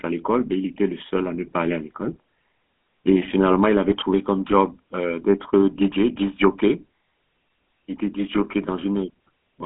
à l'école, mais il était le seul à ne pas aller à l'école. Et finalement, il avait trouvé comme job euh, d'être DJ, disc jockey. Il était disc jockey dans une,